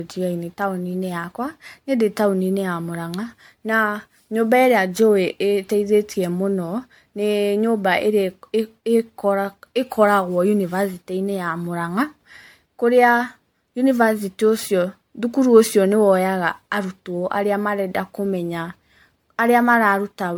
taũni-inĩ yakwa, niĩ ndĩ taũni-inĩ ya Mũrang'a, na nyũmba ĩrĩa njũĩ ĩtaithĩtie mũno, nĩ nyũmba ĩrĩa ĩkoragwo yunibacĩtĩ-inĩ ya Mũrang'a, kũrĩa yunibacitĩ ũcio, thukuru ũcio nĩwoyaga arutwo arĩa marenda kũmenya, arĩa marenda kũruta